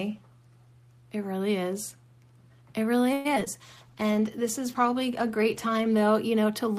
It really is. It really is. And this is probably a great time, though, you know, to